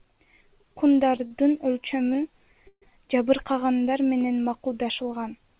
Кундардын өлчөмү жабыркагандар менен макулдашылган.